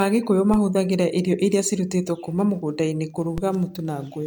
a Kikuyu mahũthagĩra irio iria ciarutĩtwo kuuma mũgũnda-inĩ kũruga mũtu na ngũyũ.